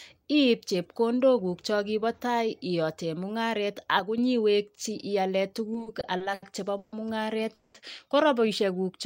tii iib chepkondo guuk chokipo tai iyaten mungaret ak inyoiweki ilrn tukuk alak chebo mungaret ko rabishe guuk